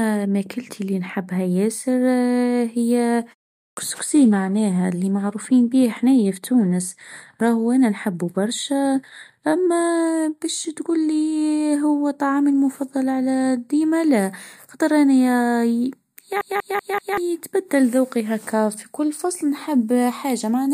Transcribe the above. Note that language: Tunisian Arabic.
أكلتي إللي نحبها ياسر: هي الكسكسي معناها إللي معروفين بيها حناي في تونس رغو انا نحبو برشا اما بش تجولي هو طعامي المفضل على ديمه لا خطر انا ي-يعني يتبدل ذوقي هكا في كل فصل نحب حاجه معناها